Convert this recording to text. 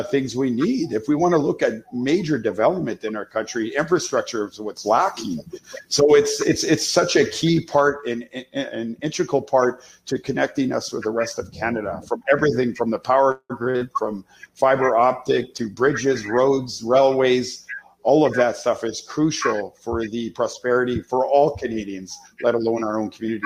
things we need. If we want to look at major development in our country, infrastructure is what's lacking. So it's it's it's such a key part and an integral part to connecting us with the rest of Canada. From everything from the power grid, from fiber optic to bridges, roads, railways, all of that stuff is crucial for the prosperity for all Canadians, let alone our own communities.